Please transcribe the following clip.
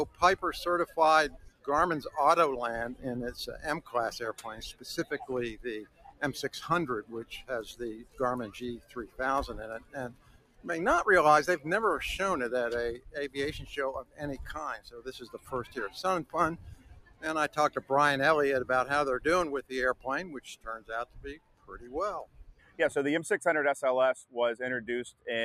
Piper certified Garmin's Autoland in its uh, M-class airplanes, specifically the M600, which has the Garmin G3000 in it, and may not realize they've never shown it at a aviation show of any kind. So this is the first here at Sun and Fun, and I talked to Brian Elliott about how they're doing with the airplane, which turns out to be pretty well. Yeah, so the M600 SLS was introduced